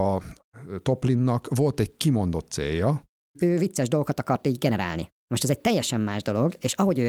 a Toplinnak volt egy kimondott célja, ő vicces dolgokat akart így generálni. Most ez egy teljesen más dolog, és ahogy ő